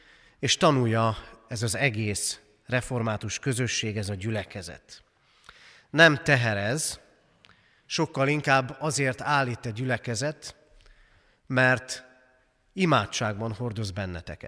és tanulja ez az egész református közösség, ez a gyülekezet. Nem teherez, sokkal inkább azért állít egy gyülekezet, mert imádságban hordoz benneteket.